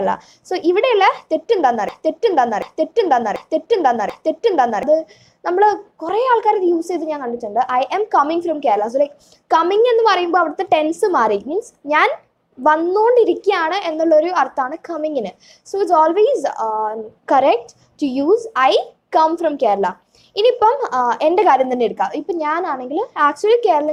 so ഇവിടെയുള്ള തെറ്റെന്താണെന്നറിയോ അത് നമ്മൾ കുറേ ആൾക്കാർ ഇത് യൂസ് ചെയ്ത് ഞാൻ കണ്ടിട്ടുണ്ട് I am coming from Kerala so like coming എന്ന് പറയുമ്പോൾ അവിടുത്തെ ടെൻസ് മാറി മീൻസ് ഞാൻ വന്നുകൊണ്ടിരിക്കുകയാണ് എന്നുള്ളൊരു അർത്ഥമാണ് കമ്മിങ്ങിന് so it's always correct to use I come from Kerala ഇനിയിപ്പം എൻ്റെ കാര്യം തന്നെ എടുക്കാം ഇപ്പം ഞാനാണെങ്കിൽ ആക്ച്വലി കേരളയിൽ